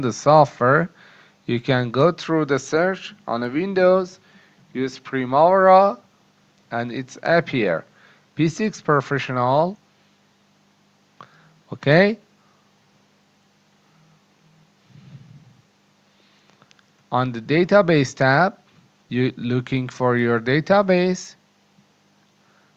the software, you can go through the search on the Windows, use Primavera, and it's appear. P6 Professional, okay? On the database tab, you looking for your database,